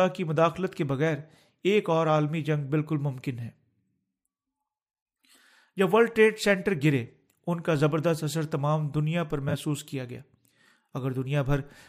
کی مداخلت کے بغیر ایک اور عالمی جنگ بالکل ممکن ہے جب ورلڈ ٹریڈ سینٹر گرے ان کا زبردست اثر تمام دنیا پر محسوس کیا گیا اگر دنیا بھر